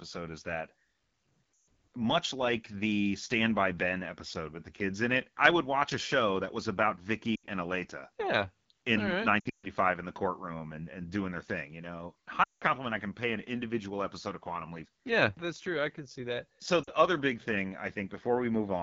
episode is that much like the Stand By Ben episode with the kids in it, I would watch a show that was about Vicky and Aleta. Yeah in right. 1985 in the courtroom and, and doing their thing, you know. Highest compliment I can pay an individual episode of Quantum Leap. Yeah, that's true. I can see that. So the other big thing I think before we move